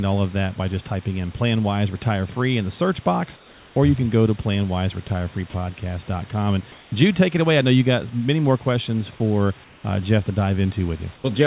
all of that by just typing in "Plan Wise Retire Free" in the search box, or you can go to planwiseretireFreePodcast.com. And Jude, take it away. I know you got many more questions for uh, Jeff to dive into with you. Well, Jeff,